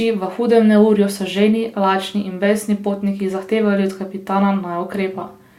v hudem neurju, so žejni, lačni in besni potniki zahtevali od kapitana, naj ukrepa.